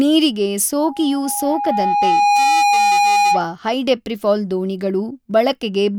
ನೀರಿಗೆ ಸೋಕಿಯೂ ಸೋಕದಂತೆ ಚಿಮ್ಮಿಕೊಂಡು ಹೋಗುವ ಹೈಡೆಪ್ರೀಫಾಲ್ ದೋಣಿಗಳೂ ಬಳಕೆಗೆ